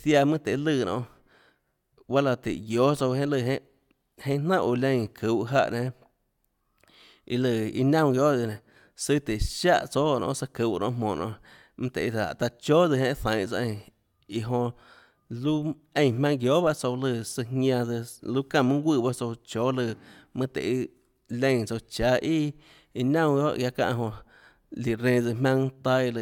ziaã mønâ tøhê lùã nionê guaâ láhå tùhå guióâ tsouã iâ lùã jenhâ jenhâ jnánhà gunã leínã çuhå jáhã nénâ iâ lùã iâ naunâ guiohà tsøã søã tùhå siáhã tsóâ nionê çuhå nonê jmonå nionê mønâ tøhê jáhå taã chóà tsøã iâ zeinhå tsouã eínã iã jonã luâ eínã jmaønâ guiohà baâ tsouã lùã søã jianã tsøã luâ çánã mønâ guùã baâ tsouã chóâ lùã mønâ tøhê leínã tsouã cháâ ià iâ naunà guiohà çánhã jonã líã reã tsøã jmaønâ taâ iã